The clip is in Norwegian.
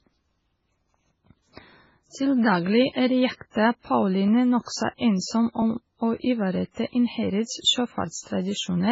Til daglig er jekta "Pauline" nokså ensom om å ivareta Innherreds sjøfartstradisjoner.